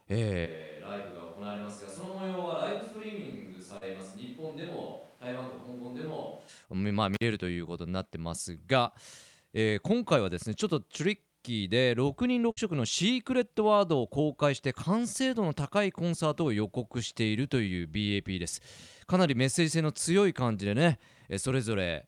えー、ライブが行われますがその模様はライブストリーミングされます日本でも台湾とか香港でも、まあ、見れるということになってますが、えー、今回はですねちょっとトリッキーで6人6色のシークレットワードを公開して完成度の高いコンサートを予告しているという BAP ですかなりメッセージ性の強い感じでねそれぞれ、